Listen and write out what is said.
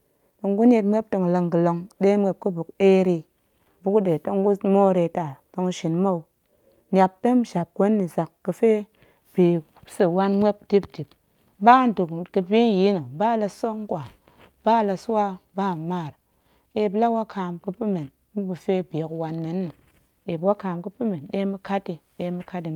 tong gu niet muop tong leng ga̱long ɗe muop ga̱buk eer yi, buk gubuk tong gu moreta̱, tong shin mou jap ɗem jap gwen, niap ɗem jap gwen nna̱ zak ma̱ ga̱fe bi sa̱ wan muop dip dip, ba nda̱gu ga̱bi nyil nna̱ ba la tsongkwa, ba la swaa ba maar, eep la wakaam ga̱pa̱ men ma̱ ga̱fe bi hok wan men nna̱, eep la wakaam ga̱pa̱ men ɗe ma̱kat, ɗe ma̱kat yi